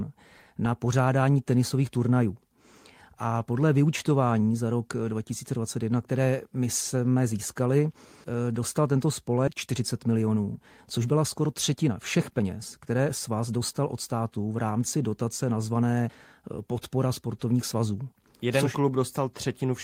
na pořádání tenisových turnajů. A podle vyučtování za rok 2021, eh, které my jsme získali, eh, dostal tento spolek 40 milionů, což byla skoro třetina všech peněz, které svaz dostal od státu v rámci dotace nazvané eh, podpora sportovních svazů. Jeden což... klub dostal třetinu